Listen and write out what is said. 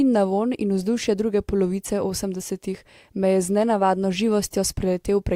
na vonj in vzdušje druge polovice osemdesetih me je z nenavadno živostjo spreletel